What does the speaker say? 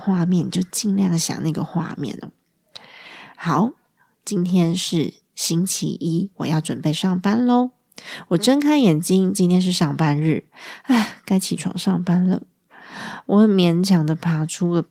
画面，就尽量想那个画面了。好，今天是星期一，我要准备上班喽。我睁开眼睛，今天是上班日，哎，该起床上班了。我很勉强的爬出了